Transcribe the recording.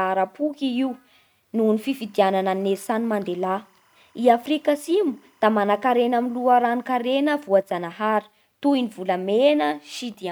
ara-poko i io noho ny fifidianana an'i Nelson Mandela). I Afrika atsimo da manan-karena amin'ny loharanon-karena voajanahary toy ny volamena sy